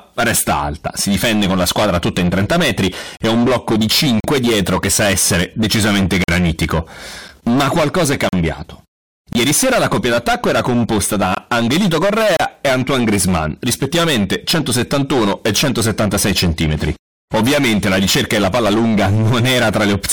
resta alta, si difende con la squadra tutta in 30 metri e un blocco di 5 dietro che sa essere decisamente granitico. Ma qualcosa è cambiato. Ieri sera la coppia d'attacco era composta da Angelito Correa e Antoine Griezmann, rispettivamente 171 e 176 cm. Ovviamente la ricerca e la palla lunga non era tra le